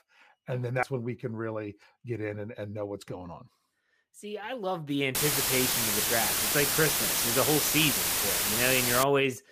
And then that's when we can really get in and, and know what's going on. See, I love the anticipation of the draft. It's like Christmas. There's a whole season for it, you know, and you're always